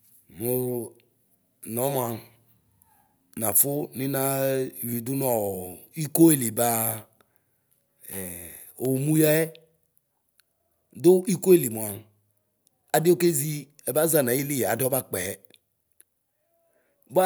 muu nɔmua nafu ninae yuidu nɔɔ ikoeli baa omuyaɛ. Du ikoeli mua adiokeʒi ɛbaʒa nayili adi ɔbakpɛ bua